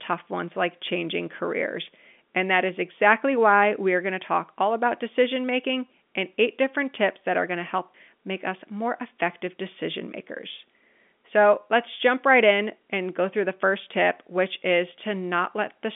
tough ones like changing careers. And that is exactly why we are going to talk all about decision making and eight different tips that are going to help make us more effective decision makers. So let's jump right in and go through the first tip, which is to not let the